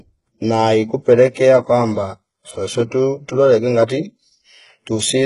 na ikupelekea kwamba swoswo tu tulo yono ngingati tusini